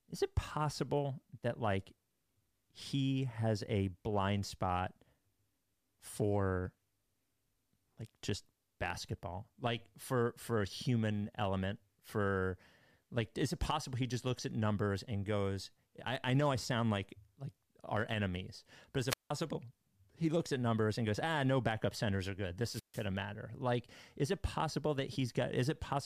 Is it possible that like he has a blind spot for like just basketball, like for for a human element. For like, is it possible he just looks at numbers and goes? I, I know I sound like like our enemies, but is possible he looks at numbers and goes, ah, no backup centers are good. This to matter. Like, is it possible that he's got, is it possible